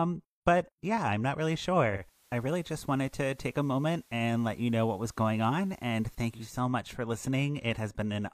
but yeah, I'm not really sure. I really just wanted to take a moment and let you know what was going on. And thank you so much for listening. It has been an